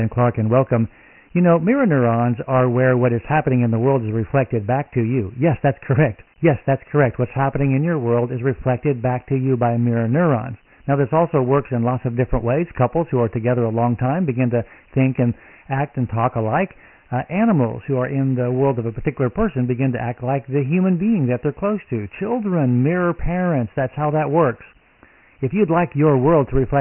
Clark and welcome. You know, mirror neurons are where what is happening in the world is reflected back to you. Yes, that's correct. Yes, that's correct. What's happening in your world is reflected back to you by mirror neurons. Now, this also works in lots of different ways. Couples who are together a long time begin to think and act and talk alike. Uh, animals who are in the world of a particular person begin to act like the human being that they're close to. Children mirror parents. That's how that works. If you'd like your world to reflect